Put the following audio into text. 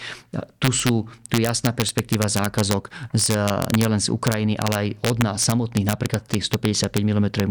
Tu sú tu je jasná perspektíva zákazok z, nielen z Ukrajiny, ale aj od nás samotných, napríklad tých 155 mm